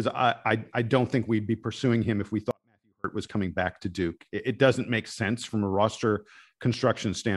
I, I, I don't think we'd be pursuing him if we thought Hurt was coming back to Duke. It, it doesn't make sense from a roster construction